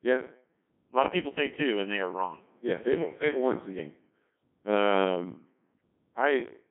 Yeah. A lot of people say two, and they are wrong. Yeah, Fable Fable One is the game. Um, I,